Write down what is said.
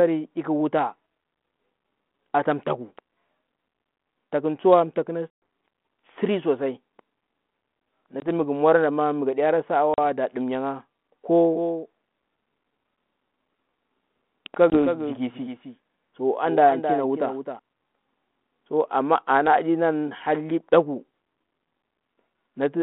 wulari ikhiwuta atan thakkuwu talhkwuni tsuwa taihkwuna sirri sosai nati mighu mwar anda ma mighaɗi hara sa'a wa da ndibmya nga. Ko kaghi dikizdi. So anda anti wuta so amma ana aɗi na ana hanli mbdahkwu, nati